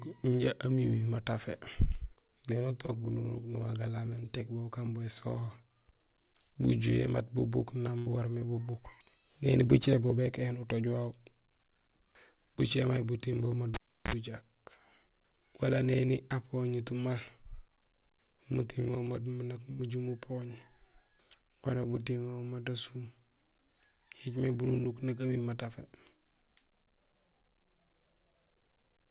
inja amimi matafé; néni utook bununuk nuŋa galamé uték min ukambo ésoho, bujuhé mat bubuk nang min bu warmé bubuk; néni bucé bo bébéhéén utooj wawu; bucé may bbuting mais bat bujak, wala néni apoñut maal mutiŋool mat Muju mupooñ wala mutiñolmat asuum. Yo écimé bununuk nak ami matafé.